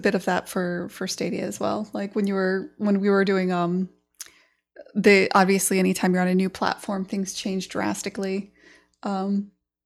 bit of that for for Stadia as well. Like when you were when we were doing um the obviously anytime you're on a new platform, things change drastically. Um,